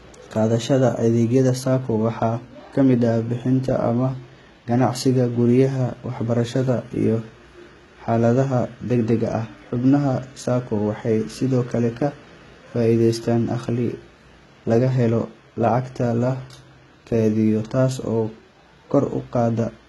qaadashada. Adeegyada SACCO waxaa ka mid ah bixinta amaahda ganacsiga, guryaha, waxbarashada, iyo xaaladaha degdegga ah. Xubnaha SACCO waxay sidoo kale ka faa’iidaystaan dakhli laga helo lacagaha la kaydiyo, taas oo kor u qaadda